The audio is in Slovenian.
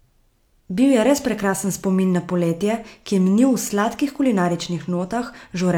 Bil je res prekrasen spomin na poletje, ki je minil v sladkih kulinaričnih notah,